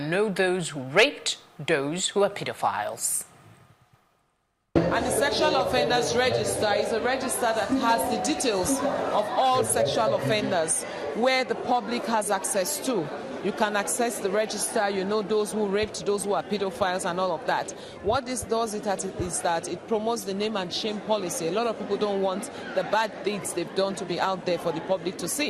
know those who raped those who are pedophiles. And the Sexual Offenders Register is a register that has the details of all sexual offenders where the public has access to. You can access the register, you know those who raped, those who are pedophiles, and all of that. What this does is that it promotes the name and shame policy. A lot of people don't want the bad deeds they've done to be out there for the public to see,